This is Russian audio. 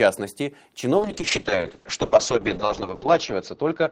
частности, чиновники считают, что пособие должно выплачиваться только